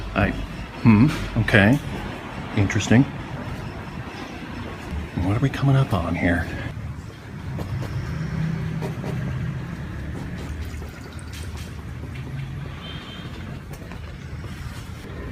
I. Hmm. Okay. Interesting what are we coming up on here?